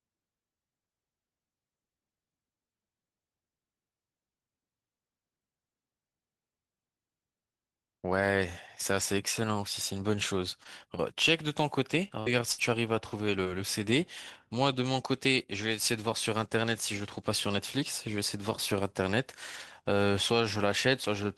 Ouais, ça c'est excellent aussi, c'est une bonne chose. Re- Check de ton côté, regarde si tu arrives à trouver le, le CD. Moi de mon côté, je vais essayer de voir sur Internet si je le trouve pas sur Netflix. Je vais essayer de voir sur Internet. Euh, soit je l'achète, soit je le